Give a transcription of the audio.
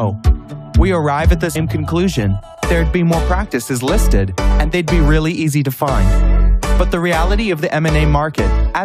We arrive at the same conclusion. There'd be more practices listed, and they'd be really easy to find. But the reality of the M&A market, as